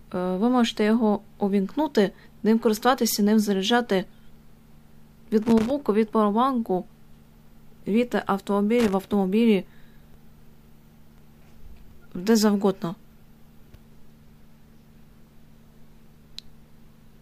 е, ви можете його увімкнути, ним користуватися, ним заряджати від ноутбуку, від пауербанку, від автомобілів, в автомобілі, де завгодно.